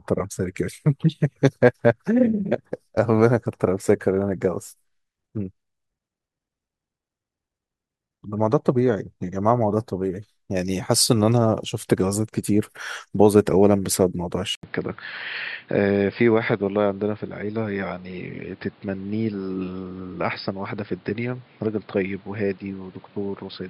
يكتر أمثالك يا شيخ. ربنا يكتر أمثالك خلينا نتجوز ده ما ده الطبيعي يا جماعة ما هو ده الطبيعي يعني حاسس ان انا شفت جوازات كتير باظت اولا بسبب موضوع الشبكة ده آه في واحد والله عندنا في العيلة يعني تتمنيه لأحسن واحدة في الدنيا راجل طيب وهادي ودكتور